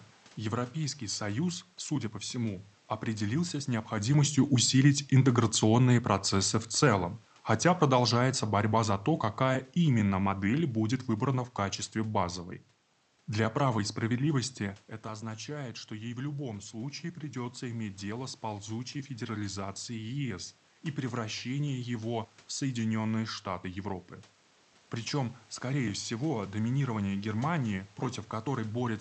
Европейский Союз, судя по всему, определился с необходимостью усилить интеграционные процессы в целом, хотя продолжается борьба за то, какая именно модель будет выбрана в качестве базовой. Для права и справедливости это означает, что ей в любом случае придется иметь дело с ползучей федерализацией ЕС, и превращение его в Соединенные Штаты Европы. Причем, скорее всего, доминирование Германии, против которой борется